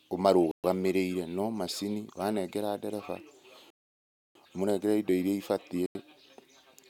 ũmarũgamĩrĩire no macini wanengera ndereba ũmũnengere indo iria ibatiĩ,